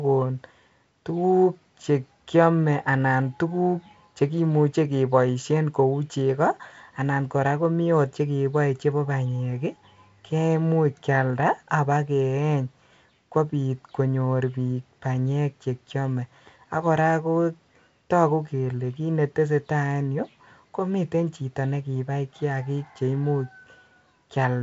kokon tukuk che kiome alan tukuk che chekimuche keboisien ko cheko ana kea komi chekeboe chebobany ii kemuch kealda ak kobakeyeny kobi konyor bik banyek chrome ak kora kotoku kele kit netesetai en yuu ko miten chito nekibai kiakik che imuch kealda